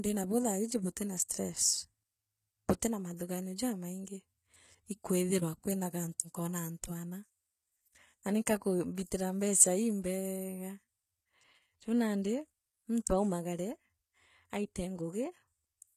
ndinabu thaiji butina stress butina mathuganio jamaingi ikwithirwa kwina gantu nkwona antu ana na nikakumbitira mbeca imbeega riu nandi muntu aumagare aite ngugi